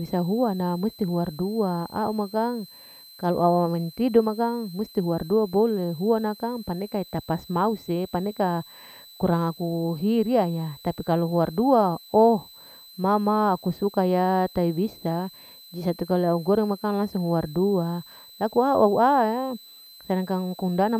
hisa huar na musti huar dua au ma kang, kalu aau mantido ma kang musti huar dua bole, huana kang paneka etapas mause, paneka kurang aku hii riya ya, tapi kalu huar dua oh mama aku suka ya tai bisa, ji satu kali au goreng ma kang langsung huar dua, laku au au'aa, sadangkang kuandana